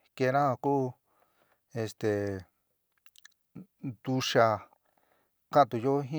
keéna ja ku este ntuxa ka'antuyo jin